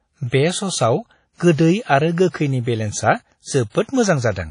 बे स'सआव गोदै आरो गोखैनि बेलेन्सआ जोबोद मोजां जादों।